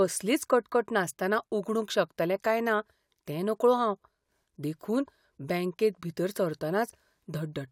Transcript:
कसलीच कटकट नासतना उगडूंक शकतलें काय ना तें नकळो हांव. देखून बॅंकेत भितर सरतनाच धडधडटा